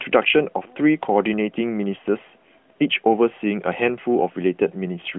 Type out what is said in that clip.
introduction of three Coordinating Ministers each overseeing a handful of related ministries